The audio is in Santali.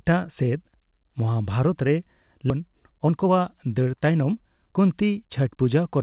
ᱮᱴᱟᱜ ᱥᱮᱫ, ᱢᱚᱦᱟᱵᱷᱟᱨᱚᱛᱨᱮ ᱠᱷᱚᱱ ᱚᱱᱠᱳᱣᱟᱜ ᱫᱟᱹᱲ ᱛᱟᱭᱱᱚᱢ ᱠᱩᱱᱛᱤ ᱪᱷᱚᱴ ᱯᱩᱡᱟᱹ